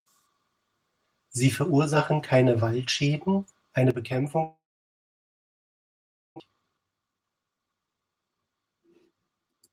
Sie verursachen keine Waldschäden, eine Bekämpfung